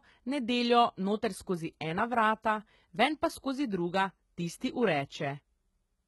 nedeljo noter skozi ena vrata, ven pa skozi druga, tisti ureče.